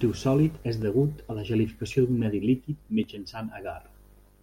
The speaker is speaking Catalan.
sòlid és degut a la gelificació d'un medi líquid mitjançant agar.